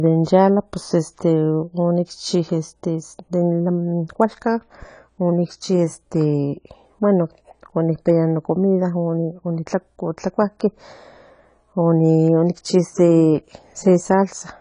pues in yala pues nintchi puesn cualcan on nintchi bueno pues in nopiaba no comida no tlacuaque ok nintchi se salsa